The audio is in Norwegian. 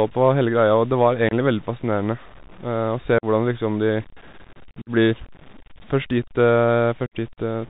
på hele greia, og det var egentlig veldig fascinerende å se hvordan liksom de de blir først gitt først gitt et